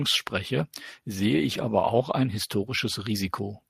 spreche, sehe ich aber auch ein historisches Risiko.